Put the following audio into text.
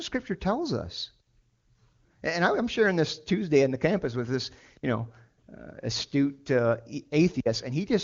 scripture tells us and i'm sharing this tuesday in the campus with this you know uh, astute uh, atheist and he just